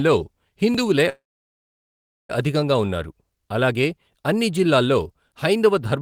హిందువులే అధికంగా ఉన్నారు, అలాగే అన్ని జిల్లాల్లో హైందవ